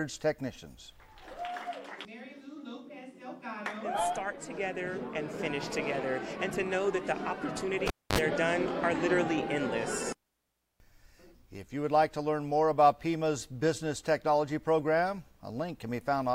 technicians. Start together and finish together, and to know that the opportunities they're done are literally endless. If you would like to learn more about Pima's business technology program, a link can be found on